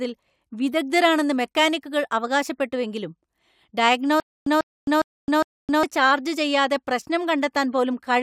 വിദഗ്ധരാണെന്ന് മെക്കാനിക്കുകൾ അവകാശപ്പെട്ടുവെങ്കിലും 'diagnostic charge ചെയ്യാതെ പ്രശ്നം കണ്ടെത്താൻ പോലും